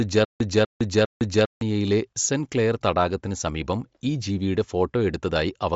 ടാസ്മാനിയയിലെ saint Clair തടാകത്തിന് സമീപം ഈ ജീവിയുടെ ഫോട്ടോ എടുത്തതായി